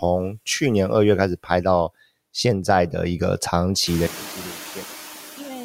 从去年二月开始拍到现在的一个长期的一个纪录片。因为